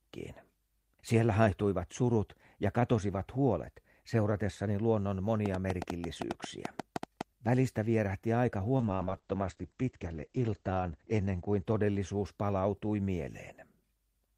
viikkiin. Siellä haihtuivat surut ja katosivat huolet seuratessani luonnon monia merkillisyyksiä. Välistä vierähti aika huomaamattomasti pitkälle iltaan ennen kuin todellisuus palautui mieleen.